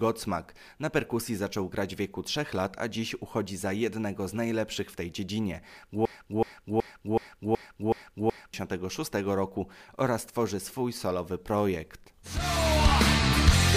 Godsmack. Na perkusji zaczął grać w wieku 3 lat, a dziś uchodzi za jednego z najlepszych w tej dziedzinie. Głosu 1996 roku oraz tworzy swój solowy projekt.